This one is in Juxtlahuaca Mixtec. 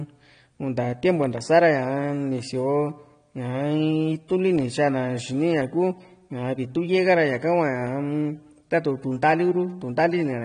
unta tiempo nta sa ra ñaa ni sioo ña ii itu´n li ni tyana xini ñaku vitu ye´e kara ta ñaka hua un tuntali tatuntaa li kuru tuntaa li ni kana